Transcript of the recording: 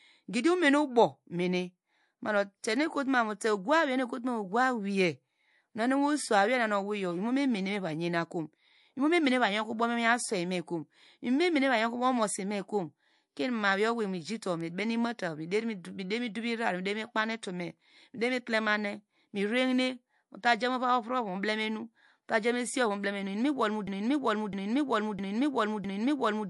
gidi omene ubow mene, mudu, tenu ekotumute oguawei, onu- oyanewei oso, awei ye na nu owei, imumernene me vayenakom, imumemene mi va yonke ubow ma swei me kom imumemene meva yonke ubow mu omosime kom, konu mam awei oweite mija utu, ma kpa itume mederi mibene imota, mi devi metlemane, me rerohine muja mu ovai ovre ovu mu blema enu, inum nu iwole mu